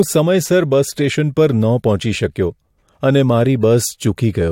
સમયસર bus station પર ન પહોંચી શક્યો અને મારી બસ ચૂકી ગયો.